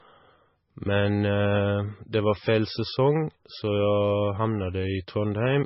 Men det var feil sesong, så jeg havnet i Trondheim.